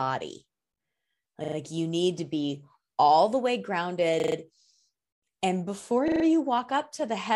body. Like you need to be all the way grounded. And before you walk up to the head